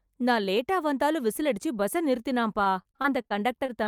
நான் லேட்டா வந்தாலும் விசிலடிச்சு பஸ்ஸை நிறுத்தினாம்பா அந்த கண்டக்டர்